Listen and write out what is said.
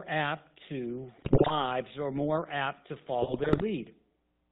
apt to, wives are more apt to follow their lead.